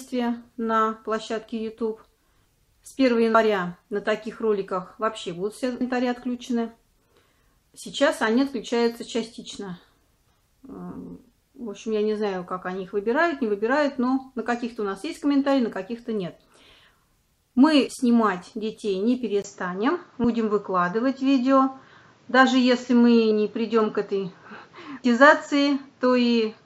действие на площадке YouTube. С 1 января на таких роликах вообще будут все комментарии отключены. Сейчас они отключаются частично. Э, в общем, я не знаю, как они их выбирают, не выбирают, но на каких-то у нас есть комментарии, на каких-то нет. Мы снимать детей не перестанем. Мы будем выкладывать видео. Даже если мы не придем к этой монетизации, то и,